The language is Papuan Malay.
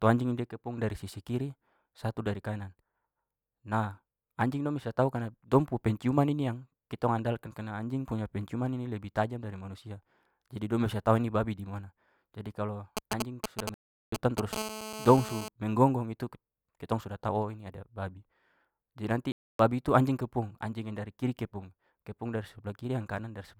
anjing dia kepung dari sisi kiri, satu dari kanan. Nah, anjing dong bisa tahu karena dong pu penciuman ini yang kitong andalkan, karena anjing punya penciuman ini lebih tajam dari manusia, jadi dong bisa tahu ini babi dimana. Jadi kalau anjing sudah hutan trus dong su menggongong itu kitong sudah tahu, oh, ini ada babi. Jadi nanti babi tu anjing kepung. Anjing yang dari kiri kepung- kepung dari sebelah kiri, yang kanan dari